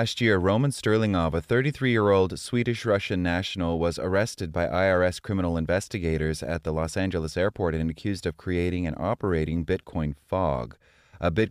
last year, Roman Sterlingov, a 33 year old Swedish Russian national, was arrested by IRS criminal investigators at the Los Angeles airport and accused of creating and operating Bitcoin Fog, a